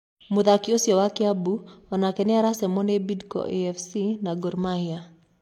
mũthaki ũcio wa Kiambu onake nĩ aracemwo nĩ Bidco afc na Gor Mahia.